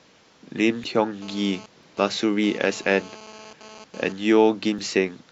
Lim Tiong Ghee Masuri S N and Yeoh Ghim Seng